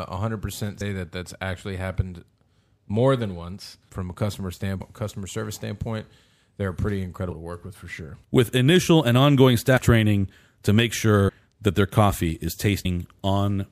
100% say that that's actually happened more than once from a customer standpoint, customer service standpoint. They're pretty incredible to work with for sure. With initial and ongoing staff training to make sure that their coffee is tasting on